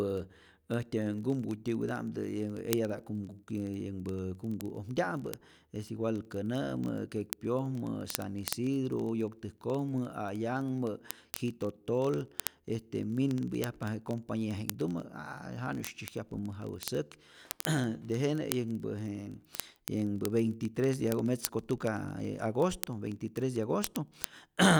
Yänhpä äjtyä nkumku tyäwäta'mtä, yä eyata'p kumku kyä yänhpä kumku'ojmtya'mpä, es igual känä'mä, kekpyojmä, san isigru, yoktäjkojmä, a'yanhmä, jitotol, este minpäyajpa je compañia'ji'knhtumä, a' la janu'sh tzyäjkyajpa mäjapä säk, tejenä yänhpä je yänhpä veintres de ago metz ko tuka eeaa agosto, veintitres de agosto